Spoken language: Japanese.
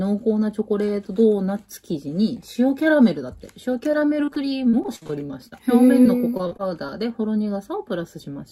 濃厚なチョコレートドーナツ生地に塩キャラメルだって。塩キャラメルクリームを絞りました。表面のココアパウダーでほろ苦さををプラスしまし